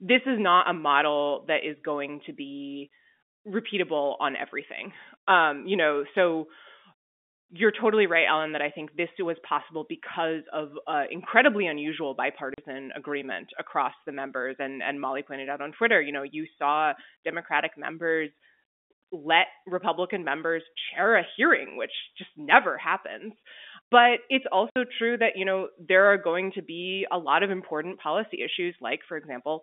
this is not a model that is going to be repeatable on everything. Um, you know, so you're totally right, Alan, that I think this was possible because of uh, incredibly unusual bipartisan agreement across the members. And, and Molly pointed out on Twitter, you know, you saw Democratic members let Republican members chair a hearing, which just never happens. But it's also true that, you know, there are going to be a lot of important policy issues, like, for example,